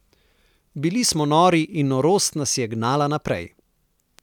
Bili smo nori in norost nas je gnala naprej.